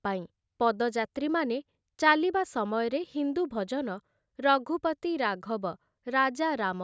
ପାଇଁ ପଦଯାତ୍ରୀମାନେ ଚାଲିବା ସମୟରେ ହିନ୍ଦୁ ଭଜନ 'ରଘୁପତି ରାଘବ ରାଜା ରାମ'